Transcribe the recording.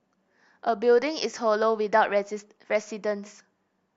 a building is hollow without residents